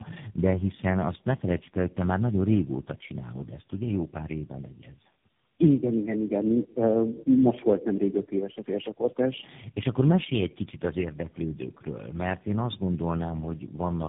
de hiszen azt ne felejtsük el, hogy te már nagyon régóta csinálod ezt, ugye? Jó pár éve megy ez. Igen, igen, igen. Most volt rég öt éves az érzsakortás. És akkor mesélj egy kicsit az érdeklődőkről, mert én azt gondolnám, hogy vannak